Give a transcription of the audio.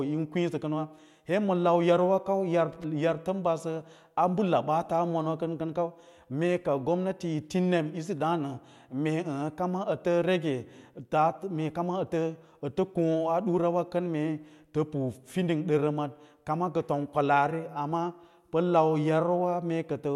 yin kwiisə kənwâ, ye ma lau yaro wa kau yar ən badsə a mbə laba kaa monwa dəm kau, mee ka gomntati yi ti nem’isi dǎǎnnə mee ə̌ə̌ kama ətə rege mee kama ətə koõ ua ɗarawa kən mee tə pu fiding ɗərrə maɗ kam ka tom kwalaari amma pə lau yaro wa mee kə